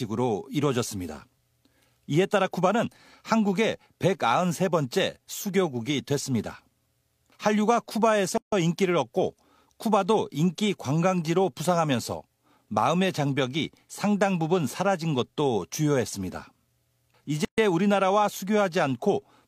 방식으로 이루어졌습니다 이에 따라 쿠바는 한국의 193번째 수교국이 됐습니다. 한류가 쿠바에서 인기를 얻고 쿠바도 인기 관광지로 부상하면서 마음의 장벽이 상당 부분 사라진 것도 주요했습니다. 이제 우리나라와 수교하지 않고